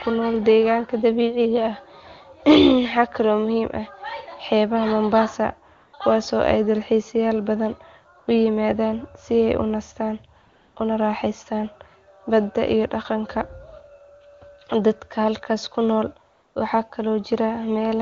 ku nool deegaanka dabiiciga ah waxaa kaloo muhiim ah xeebaha mombasa kuwaas oo ay dalxiisayaal badan u yimaadaan si ay u nastaan una raaxaystaan badda iyo dhaqanka dadka halkaas ku nool waxaa kaloo jira meelaha